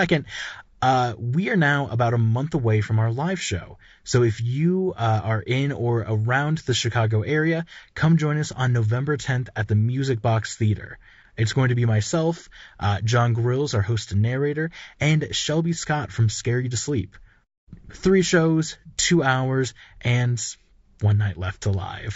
Second, uh, we are now about a month away from our live show. So if you uh, are in or around the Chicago area, come join us on November 10th at the Music Box Theater. It's going to be myself, uh, Jon Grilz, our host and narrator, and Shelby Scott from Scare You to Sleep. Three shows, two hours, and one night left alive.